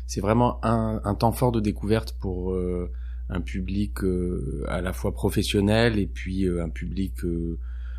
c'est vraiment un, temps fort de découverte pour euh, un public à la fois professionnel et puis un public